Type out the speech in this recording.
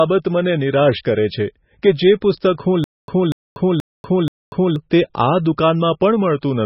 બાબત મને નિરાશ કરે છે કે જે પુસ્તક હું તે આ દુકાનમાં પણ મળતું